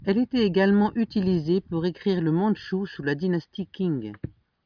Elle était également utilisé pour écrire le mandchou sous la Dynastie Qing.